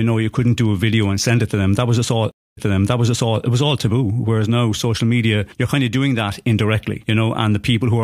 know, you couldn't do a video and send it to them. That was just all. It was all taboo. Whereas now, social media, you're kind of doing that indirectly. You know, and the people who are